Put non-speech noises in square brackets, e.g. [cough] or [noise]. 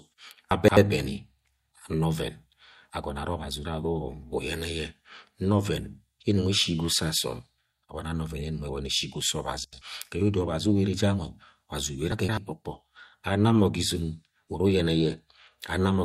abẹbẹni ama oven agọnọ are ọbazi ura uru uyene ye na oven ye enung eshi ga uso asom arboni ana oven ye enung eshi ga uso-obazi [noise] ga ye odo ọbazi ubere je ganme, obazi ubene aga ekpokpa ana mọ ga izum uru yene ye